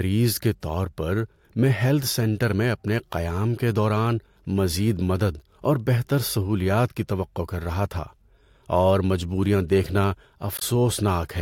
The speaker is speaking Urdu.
مریض کے طور پر، میں ہیلتھ سینٹر میں اپنے قیام کے دوران مزید مدد اور بہتر سہولیات کی توقع کر رہا تھا، اور مجببوریاں دیکھنا افسوسناک